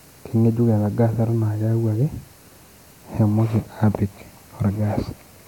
Keng'ejuk ele gas eton akeuaki, eshomoki apik orgas.